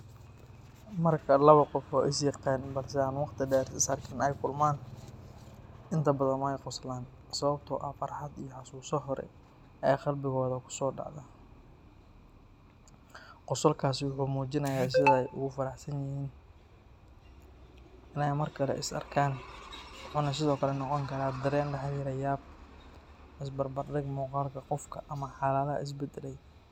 Marka laba qof oo is yaqaan balse aan waqti dheer is arkin ay kulmaan, inta badan wey qoslaan sababtoo ah farxad iyo xasuuso hore ayaa qalbigooda ku soo dhacda. Qosolkaasi wuxuu muujinayaa sida ay ugu faraxsan yihiin inay mar kale is arkaan, wuxuuna sidoo kale noqon karaa dareen la xiriira yaab, is barbardhig muuqaalka qofka ama xaaladaha is beddelay